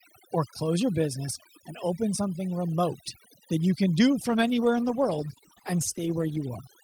or close your business and open something remote that you can do from anywhere in the world and stay where you are.